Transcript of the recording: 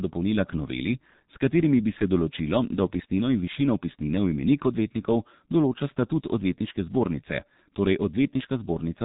dopolnila k noveli, s katerimi bi se določilo, da vpisnino in višino vpisnine v imenik odvetnikov določa statut odvetniške zbornice, torej odvetniška zbornica